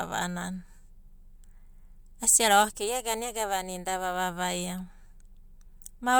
a'ana asia ro'ava okei agana ia gavana i'inana da vavaia.